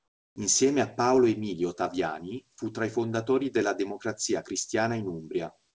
Insieme a Paolo Emilio Taviani, fu tra i fondatori della Democrazia Cristiana in Umbria.